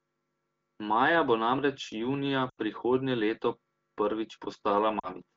Maja bo namreč junija prihodnje leto prvič postala mamica.